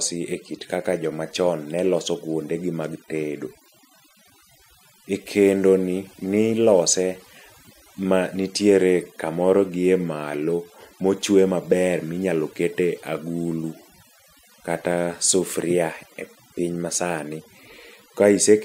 e kit kaka joma chon ne loso gunde gi mag tedo. E kendoni nilose ma nitiere kamoro gi e malo mochwe maber minyalo kete agulu kata sufria e piny masani. Ka iseketo